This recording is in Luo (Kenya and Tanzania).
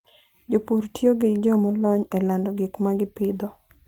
Jopur tiyo gi jo molony e lando gik ma gipidho.